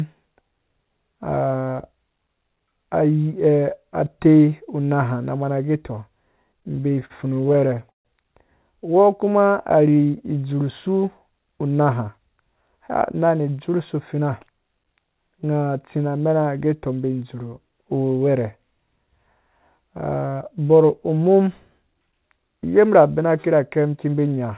ayi atei unãhã nã mãnã gɛ tɔ, mbei pfunũ wɛrhɛ uwɔ kuma ari izurh su nãhã ah nanɛ adzur su finã ngã tsi nã mɛna nga gɛ tɔ mbei zur wɛrhɛ borh umum mi wem na abina kirhake mi ki mbei nya